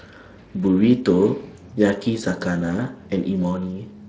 Burrito Yakizakana and Imoni